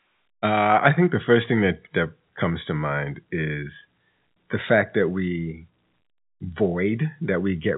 Uh, I think the first thing that, that comes to mind is the fact that we void, that we get